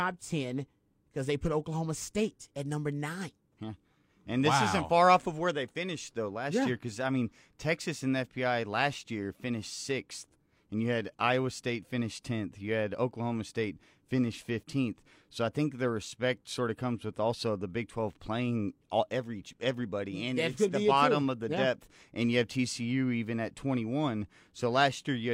top 10 because they put Oklahoma State at number nine. And this wow. isn't far off of where they finished though last yeah. year, because I mean Texas and the last year finished sixth, and you had Iowa State finish tenth, you had Oklahoma State finished 15th. So I think the respect sort of comes with also the Big 12 playing all every everybody, and that it's the bottom of the yeah. depth. And you have TCU even at 21. So last year you